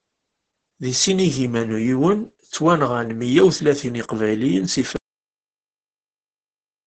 Di sin igiman u yiwen ttwanɣan meyya utlatin iqbayliyen s ifassen